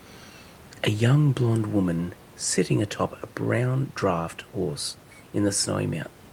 A young blond woman sitting atop a brown draft horse in the snowy mountains.